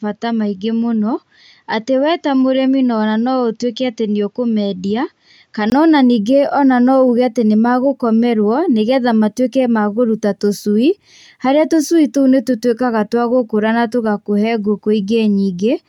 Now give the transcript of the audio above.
mabata maingĩ mũno, atĩ we ta mũrĩmi no ũtuĩke atĩ we ta mũrĩmi no ũtuĩke wa kũmendia kana ningĩ ona no uge nĩ magũkomerwo nĩgetha matuĩke ma kũruta tũcui, harĩa tũcui tũu nĩ tũtuĩkaga twa gũkũra na tũgakũhe ngũkũ ingĩ nyingĩ